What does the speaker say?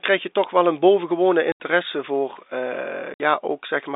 krijg je toch wel een bovengewone interesse voor, eh, ja, ook zeg maar,